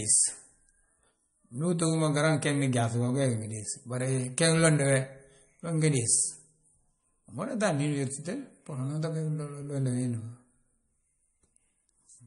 diis. Ndu uto gí mo garaŋ gegni gyaaŧ go gee gi ngi diis. Bari, gegin londo we, we nge diis, umada ta a inifersite bbúru unan to geg londo wiindi ma.